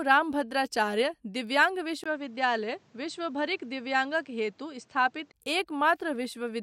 रामभद्राचार्य दिव्याङ्ग विश्वविद्यालय विश्वभरिक दिव्याङ्गक हेतु स्थापित एकमात्र विश्वविद्यालय